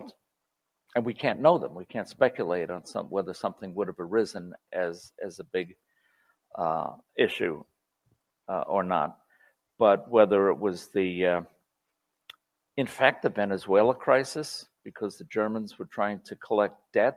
and we can't know them. We can't speculate on some, whether something would have arisen as, as a big uh, issue uh, or not. But whether it was the, uh, in fact, the Venezuela crisis, because the Germans were trying to collect debts